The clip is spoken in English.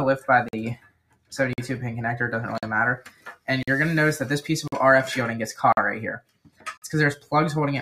to lift by the 72-pin connector. It doesn't really matter and you're going to notice that this piece of RF shielding gets caught right here. It's because there's plugs holding it